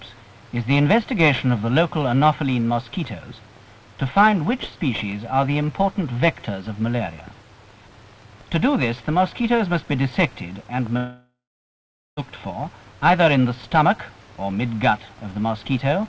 is the investigation of the local anopheline mosquitoes to find which species are the important vectors of malaria. To do this, the mosquitoes must be dissected and looked for, either in the stomach or mid-gut of the mosquito,